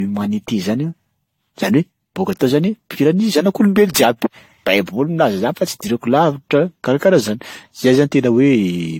l'humanité zany io zany hoe bôka tao zany poiran'ny zanak'olombelo jiaby, baiboly milaza izany fa tsy idirako lavitra, karakaraha zany, zay zany tena hoe